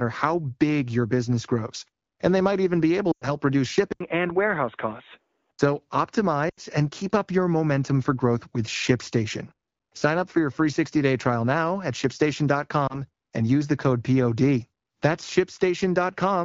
how big your business grows. And they might even be able help reduce shipping and warehouse costs. So optimize and keep up your momentum for growth with ShipStation. Sign up for your free 60-day trial now at shipstation.com and use the code POD. That's shipstation.com